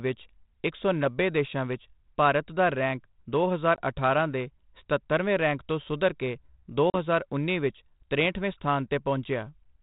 ਵਿੱਚ ਇੱਕ ਸੌ ਨੱਬੇ ਦੇਸ਼ਾਂ ਵਿੱਚ ਭਾਰਤ ਦਾ ਰੈਂਕ ਦੋ ਹਜ਼ਾਰ ਅਠਾਰਾਂ ਦੇ ਸਤੱਤਰਵੇਂ ਰੈਂਕ ਤੋਂ ਸੁਧਰ ਕੇ ਦੋ ਹਜ਼ਾਰ ਉੱਨੀ ਵਿੱਚ ਤਰੇਹਠਵੇਂ ਸਥਾਨ ਤੇ ਪਹੁੰਚਿਆ